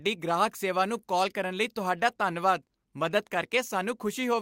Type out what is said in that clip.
ਗ੍ਰਾਹਕ ਸੇਵਾ ਨੂੰ ਕਾਲ ਕਰਨ ਲਈ ਤੁਹਾਡਾ ਧੰਨਵਾਦ। ਮਦਦ ਕਰਕੇ ਸਾਨੂੰ ਖੁਸ਼ੀ